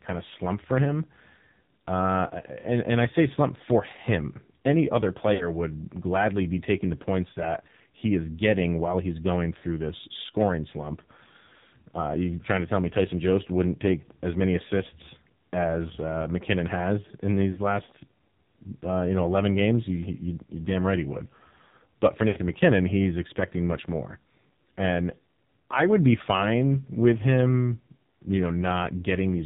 kind of slump for him. Uh, and, and I say slump for him. Any other player would gladly be taking the points that he is getting while he's going through this scoring slump. Uh, you trying to tell me Tyson Jost wouldn't take as many assists as uh, MacKinnon has in these last, uh, you know, eleven games? You, you you damn right he would. But for Nathan MacKinnon, he's expecting much more, and I would be fine with him, you know, not getting these